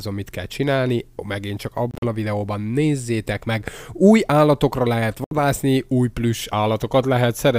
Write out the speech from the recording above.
mit kell csinálni, megint csak abban a videóban nézzétek meg. Új állatokra lehet vadászni, új plusz állatokat lehet szerezni.